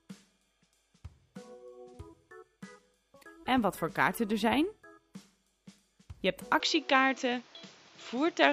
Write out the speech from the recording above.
En wat voor kaarten er zijn. Je hebt actiekaarten,